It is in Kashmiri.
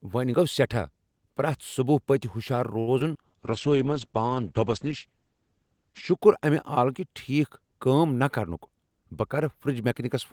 وۄں گو سیٹھاہ پریتھ صبح پتۍ ہُشار روزُن رسویہ منز پان دۄبس نش ، شُكر امہِ آلٕكہِ ٹھیكھ كٲم نہٕ كرنُك ! بہ کرٕ فرج میكنِكس